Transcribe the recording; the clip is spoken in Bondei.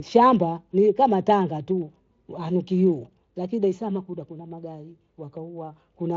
shamba ni kama Tanga tu hanu kiuu lakini Daslama kuda kuna magahi wakau kuna